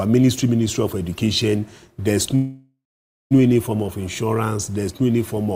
ministry, Ministry of Education, there's no any form of insurance, there's no any form